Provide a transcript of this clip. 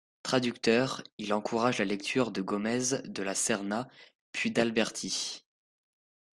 Traducteur, il encourage la lecture de Gómez de la Serna, puis d'Alberti.